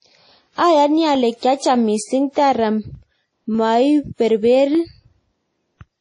ayani ale kiicham mising' tara maiberberin